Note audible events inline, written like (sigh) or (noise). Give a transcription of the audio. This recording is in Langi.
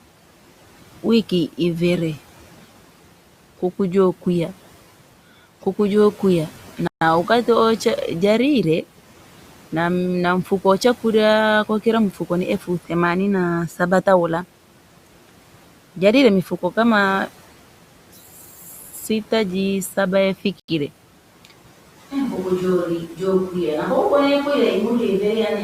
Wiki iviri, kuku jokwiya, kuku jokwiya, naukate o- che najarire, nam- mufuko wachakuryaa kwakira mufuko ni elfu themanina saba tawula, jarire mifuko kama sita jii, saba yafikire, (hesitation) nkuku jori jokwiya na nikuku koni yakwire imudu iviri yaani